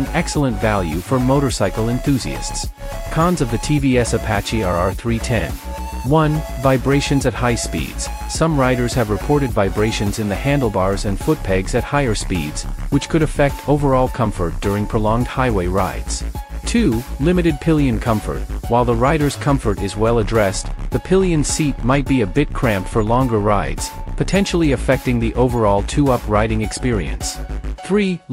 excellent value for motorcycle enthusiasts. Cons of the TVS Apache RR310 1. Vibrations at high speeds. Some riders have reported vibrations in the handlebars and foot pegs at higher speeds, which could affect overall comfort during prolonged highway rides. 2. Limited pillion comfort. While the rider's comfort is well addressed, the pillion seat might be a bit cramped for longer rides, potentially affecting the overall two-up riding experience. 3.